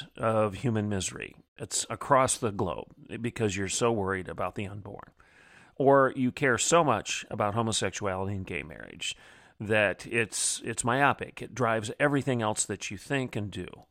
of human misery. It's across the globe because you're so worried about the unborn. Or you care so much about homosexuality and gay marriage that it's it's myopic. It drives everything else that you think and do.